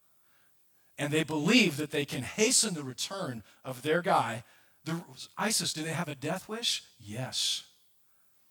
And they believe that they can hasten the return of their guy. The, ISIS, do they have a death wish? Yes.